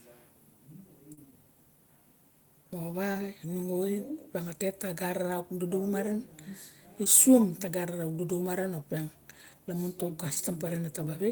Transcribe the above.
moxowa mung a oin opiangatet ta gara duduxuma ren e sxiom fa gara deducuma rem opa lumun taut kastam paren na taka wet